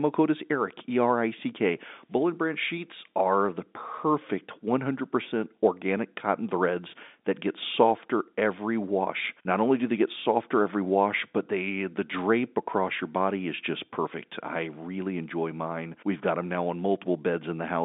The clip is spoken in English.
code is ERICK, E R I C K. Boll and Branch sheets are the perfect 100% organic cotton threads that get softer every wash. Not only do they get softer every wash, but they the drape across your body is just perfect. I really enjoy mine. We've got them now on multiple beds in the house.